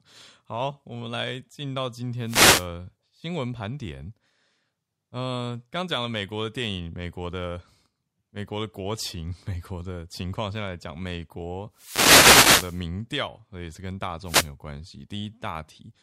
好，我们来进到今天的新闻盘点。嗯，刚讲了美国的电影，美国的。美国的国情，美国的情况，现在讲美国总统的民调也是跟大众很有关系。第一大题，